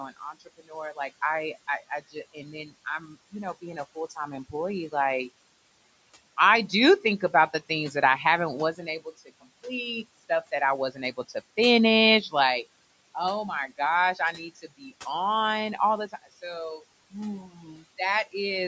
an entrepreneur. Like I, I, I just, and then I'm, you know, being a full time employee. Like I do think about the things that I haven't wasn't able to complete, stuff that I wasn't able to finish, like, oh my gosh, I need to be on all the time. So mm. that is,